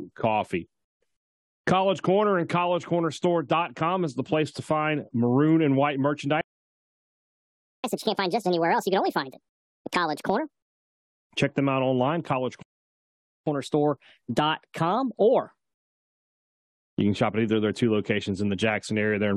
coffee. College Corner and collegecornerstore.com is the place to find maroon and white merchandise that you can't find just anywhere else. You can only find it at College Corner. Check them out online, collegecornerstore.com, or you can shop at either of their two locations in the Jackson area. They're in